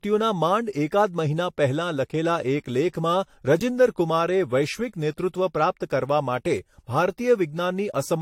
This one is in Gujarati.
મૃત્યુના માંડ એકાદ મહિના પહેલાં લખેલા એક લેખમાં રજિન્દર કુમારે વૈશ્વિક નેતૃત્વ પ્રાપ્ત કરવા માટે ભારતીય વિજ્ઞાનની